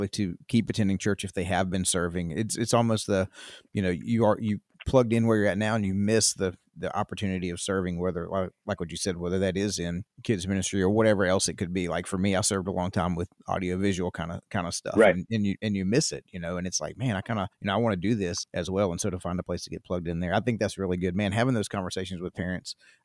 to keep attending church if they have been serving. It's it's almost the, you know, you are you plugged in where you're at now and you miss the the opportunity of serving whether like what you said whether that is in kids ministry or whatever else it could be like for me i served a long time with audio visual kind of kind of stuff right and, and, you and you miss it you know and it's like man i kind of you know i want to do this as well and so to find a place to get plugged in there i think that's really good man having those conversations with parents